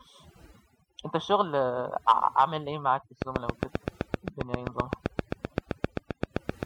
انت الشغل آه، ع- عامل ايه معاك والزملاء وكده الدنيا ايه نظامها